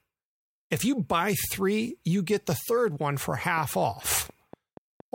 If you buy three, you get the third one for half off.